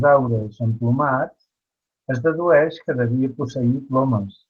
dinosaures emplomats, es dedueix que devia posseir plomes.